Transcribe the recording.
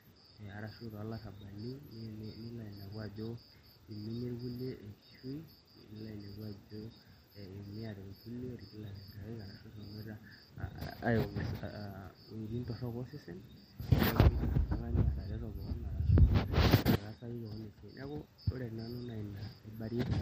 arashu toolarrabali nilo ainepu ajo eiminie irkulie enkishui nilo ainepu ajo iiumiate irkulie etigilate inkaik arashu eshomoita aiumia iwuejitin torrok osesen nilaikino oltung'ani atareto kewon arashu nilaikino ataasaki kewon esiai, neeku ore nanu naa ina aibarie.